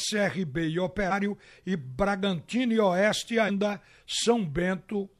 CRB e Operário e Bragantino e Oeste e ainda São Bento,